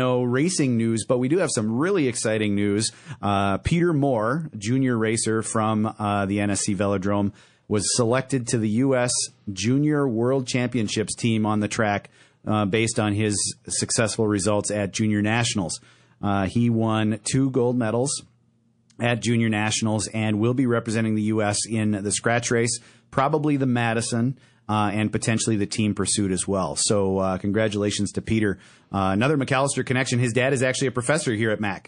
no racing news, but we do have some really exciting news. Uh, Peter Moore, junior racer from uh, the NSC Velodrome, was selected to the U.S. Junior World Championships team on the track uh, based on his successful results at Junior Nationals. he won two gold medals at junior nationals and will be representing the U.S. in the scratch race, probably the Madison. Uh, and potentially the team pursuit as well. So, uh, congratulations to Peter. Uh, another Macalester connection. His dad is actually a professor here at Mac.